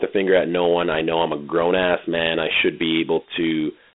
the finger at no one. I know I'm a grown ass man. I should be able to